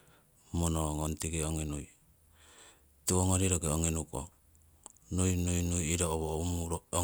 monongong tiki ongi nui, tiwongori roki ongi nukong, nui nui nui iro owo umuro